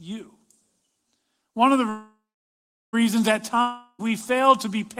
you. One of the reasons at times we fail to be